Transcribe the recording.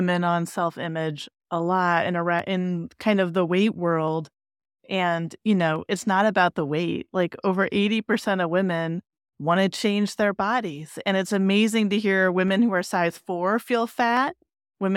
women on self image a lot in around in kind of the weight world and you know it's not about the weight like over 80% of women want to change their bodies and it's amazing to hear women who are size 4 feel fat women